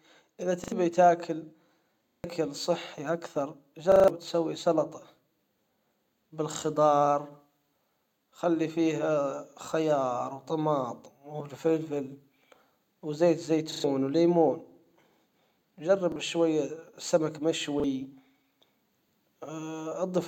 اذا تبي تاكل اكل صحي اكثر جرب تسوي سلطة بالخضار خلي فيها خيار وطماطم والفلفل وزيت زيتون وليمون جرب شوية سمك مشوي اضف